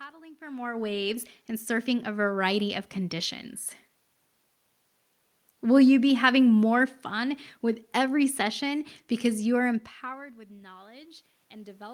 paddling for more waves, and surfing a variety of conditions? Will you be having more fun with every session because you are empowered with knowledge and develop